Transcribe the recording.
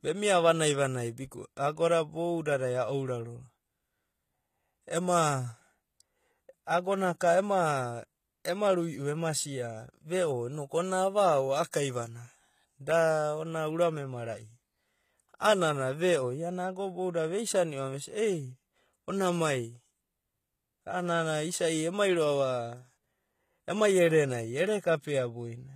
vemia vanai vanai bikos agoda baudadai a'ouraro. Ema agona ka ema rui'u ema sia ve'o inoku ona ava ao a'akaivanai da ona urame mara'i, a'anana ve'o iana ago boudadai veisani'u ana vesia ei ona mai, a'anana isai emai ro'ava amai erenai, ere kapea boina.